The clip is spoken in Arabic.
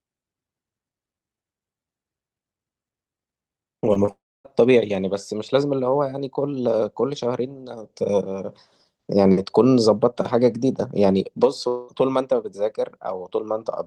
هو المفروض الطبيعي يعني بس مش لازم اللي هو يعني كل كل شهرين ت... يعني تكون ظبطت حاجة جديدة يعني بص طول ما انت بتذاكر او طول ما انت